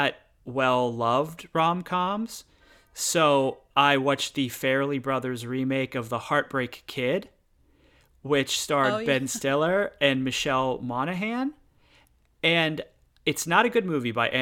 well loved rom coms. So I watched the Farrelly Brothers remake of The Heartbreak Kid, which starred oh, yeah. Ben Stiller and Michelle Monaghan. And it's not a good movie by